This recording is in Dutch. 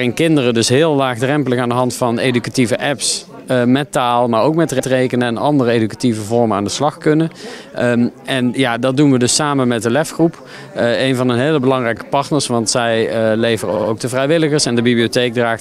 kinderen dus heel laagdrempelig aan de hand van educatieve apps eh, met taal, maar ook met rekenen en andere educatieve vormen aan de slag kunnen. Ehm, en ja, dat doen we dus samen met de LEF-groep. Eh, een van de hele belangrijke partners, want zij eh, leveren ook de vrijwilligers. En de bibliotheek draagt